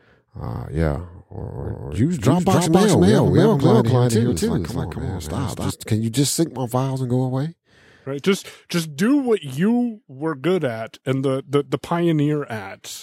Uh, yeah, or use Dropbox mail. We have a mail client in here too. It's like, come on, man, stop. Just can you just sync my files and go away? Right. Just just do what you were good at and the the, the pioneer at